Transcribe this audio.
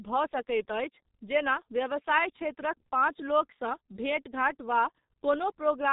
भऽ सकैत अछि जेना व्यवसाय क्षेत्रक पाँच लोकसँ भेटघाट वा कोनो प्रोग्रामिंग